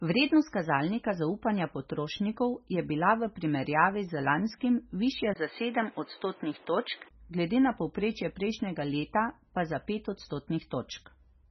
Vrednost kazalnika zaupanja potrošnikov je bila v primerjavi z lanskim višja za sedem odstotnih točk, glede na povprečje prejšnjega leta pa za pet odstotnih točk.